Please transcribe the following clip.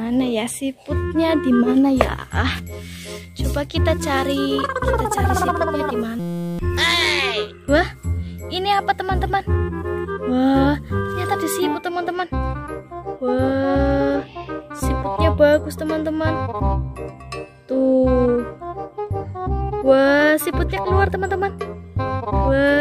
Mana ya siputnya di mana ya ah, Coba kita cari Kita cari siputnya di mana Wah ini apa teman-teman Wah bagus teman-teman tuh wah siputnya keluar teman-teman